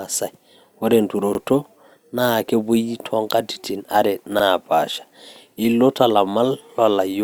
ore enturoto naa kepuoi toonkatitin are naapasha ilo tolamal loolayiok